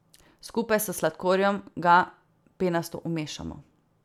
Skupaj s sladkorjem ga penasto umešamo.